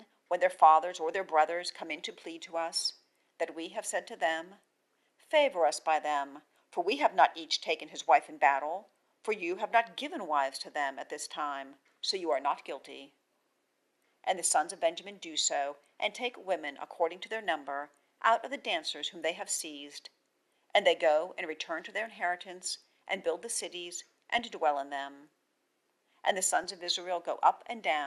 when their fathers or their brothers come in to plead to us, that we have said to them, Favor us by them, for we have not each taken his wife in battle, for you have not given wives to them at this time, so you are not guilty. And the sons of Benjamin do so, and take women according to their number out of the dancers whom they have seized. And they go and return to their inheritance, and build the cities, and dwell in them. And the sons of Israel go up and down